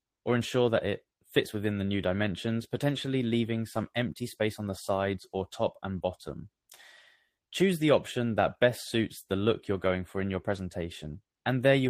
or ensure that it fits within the new dimensions, potentially leaving some empty space on the sides or top and bottom. Choose the option that best suits the look you're going for in your presentation. And there you